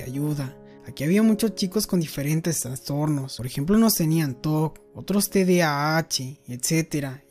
ayuda. Aquí había muchos chicos con diferentes trastornos, por ejemplo unos tenían TOC, otros TDAH, etc.